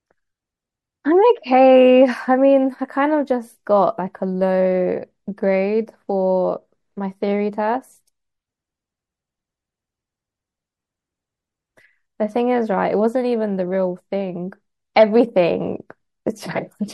I'm okay. I mean, I kind of just got like a low grade for my theory test. The thing is, right, it wasn't even the real thing. Everything. It's